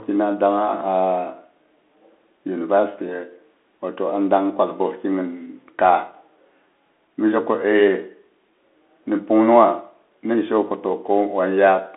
kina dangha a university ye? Wato adang kwal boeh ki in kaah mi jeko aei, ni pung nungha, ni he she ko to wan yad?